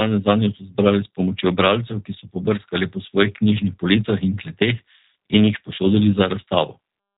zanjo so zbrali s pomočjo bralcev, ki so pobrskali po svojih knjižnih policah in kleteh in jih posodili za razstavo.